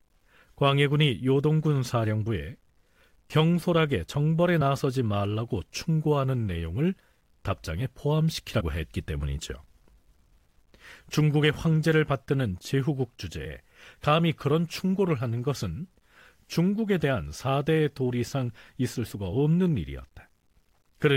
광해군이 요동군 사령부에 경솔하게 정벌에 나서지 말라고 충고하는 내용을 답장에 포함시키라고 했기 때문이죠. 중국의 황제를 받드는 제후국 주제에 감히 그런 충고를 하는 것은 중국에 대한 사대의 도리상 있을 수가 없는 일이었다.